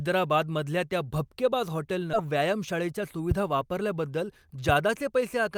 हैदराबादमधल्या त्या भपकेबाज हॉटेलनं व्यायामशाळेच्या सुविधा वापरल्याबद्दल जादाचे पैसे